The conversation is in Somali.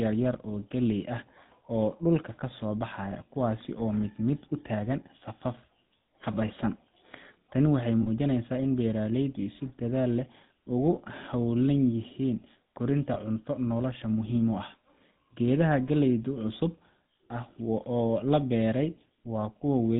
yaryar kaleey aah oo dulka kasobaxayo kuwasi mid mid u tagan safafa habeeysan, taani waxamujineysah ini beeraleyda dathal ugu howlanyain kurinta cunto nolosha muhim u aah, keetha kaleyda cusub oo labeeray wakua wali